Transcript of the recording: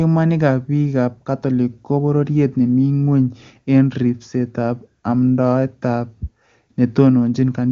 Kayuumanikab biikaab kotolik Ko bororyet ne mi ng�weny en ribseetab amndoeetaab netononchin